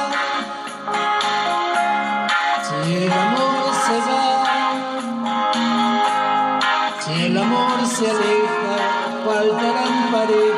si el amor se va, si el amor se aleja, faltarán parejas